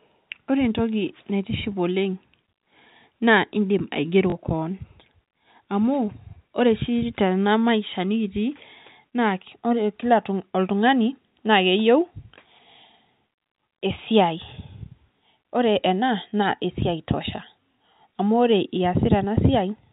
Ore entoki naitiship oleng, naa idim aigero keon. Amu, ore oshi tenamaisha nikitii, naa ore kila oltung'ani, na keyieu, esiai. Ore ena, naa esiai tosha. Amu ore iyasita enasiai,